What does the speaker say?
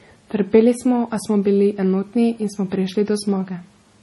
Trpeli smo, a smo bili enotni in smo prišli do zmage.